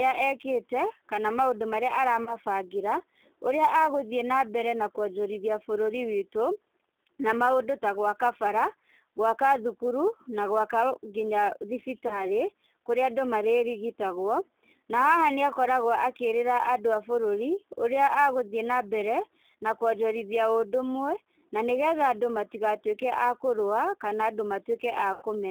ekĩte kana maũndũ marĩa aramabangĩra, ũrĩa agũthiĩ nambere na kwonjorithia bũrũri witũ, na maũndũ ta gwaka bara, gwaka thukuru nginya thibitarĩ kũrĩa andũ marĩrigitagũo. Na haha nĩ akoragũo akĩrĩra andũ a bũrũri ũrĩa agũthiĩ nambere na kwonjorithia ũndũmwe na nĩgetha andũ matigatuĩke a kũrũa kana andũ matuĩke a